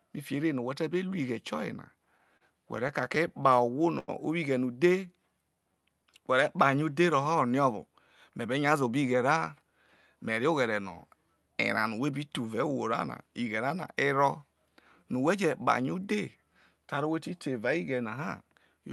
fiki ere no whe te be ruō ighe tieyena whe re kake kpahe ohwo no o wo ighe udhe, whe re kpahie odheroho niovo me be nyaze obo ighe ra me rie oghere no erao no who bi thu evao ighe na na e ro no whe je kpahie udhe taure whe ti te evao ighe na nai